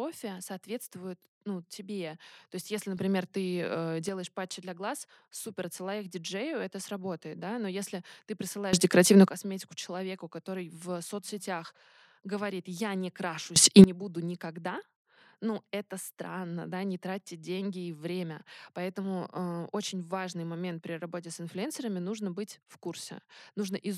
философия соответствует ну, тебе. То есть, если, например, ты э, делаешь патчи для глаз, супер, отсылай их диджею, это сработает, да? Но если ты присылаешь декоративную косметику человеку, который в соцсетях говорит «я не крашусь и не буду никогда», ну, это странно, да, не тратьте деньги и время. Поэтому э, очень важный момент при работе с инфлюенсерами нужно быть в курсе, нужно